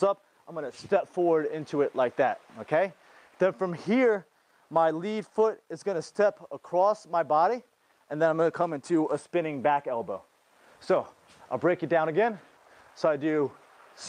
up, I'm gonna step forward into it like that, okay? Then from here, my lead foot is gonna step across my body and then I'm gonna come into a spinning back elbow. So I'll break it down again. So I do